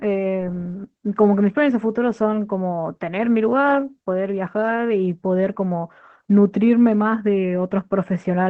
eh, como que mis planes a futuro son como tener mi lugar, poder viajar y poder como nutrirme más de otros profesionales,